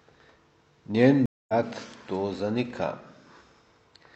Njen brat to zanika.